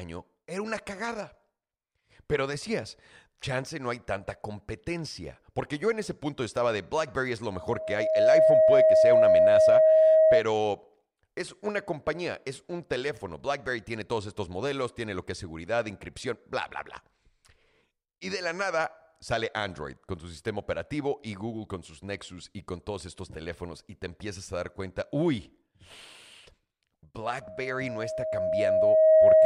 año era una cagada. Pero decías, chance no hay tanta competencia. Porque yo en ese punto estaba de BlackBerry es lo mejor que hay. El iPhone puede que sea una amenaza, pero es una compañía, es un teléfono. BlackBerry tiene todos estos modelos, tiene lo que es seguridad, inscripción, bla, bla, bla. Y de la nada sale Android con su sistema operativo y Google con sus Nexus y con todos estos teléfonos y te empiezas a dar cuenta, uy, BlackBerry no está cambiando porque